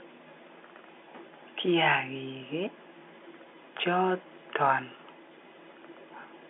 kiyakik choton